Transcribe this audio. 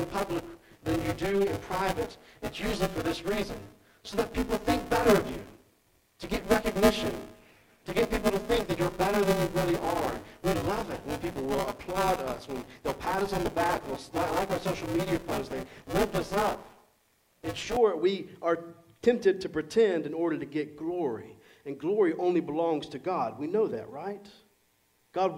public than you do in private, it's usually for this reason so that people think better of you, to get recognition, to get people to think that you're better than you really are. We love it when people will applaud us, when they'll pat us on the back, they'll like our social media posts, they lift us up. In short, we are tempted to pretend in order to get glory and glory only belongs to God. We know that, right? God